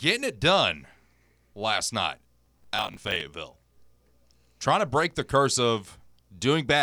getting it done last night out in Fayetteville. Trying to break the curse of doing bad